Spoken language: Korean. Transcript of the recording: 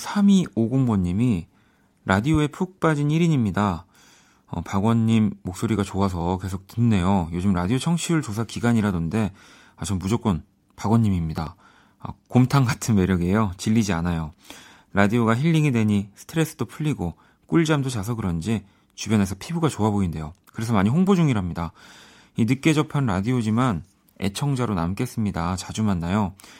3250번님이 라디오에 푹 빠진 1인입니다. 어, 박원님 목소리가 좋아서 계속 듣네요. 요즘 라디오 청취율 조사 기간이라던데, 아, 전 무조건 박원님입니다. 아, 곰탕 같은 매력이에요. 질리지 않아요. 라디오가 힐링이 되니 스트레스도 풀리고 꿀잠도 자서 그런지 주변에서 피부가 좋아 보인대요. 그래서 많이 홍보 중이랍니다. 이 늦게 접한 라디오지만 애청자로 남겠습니다. 자주 만나요.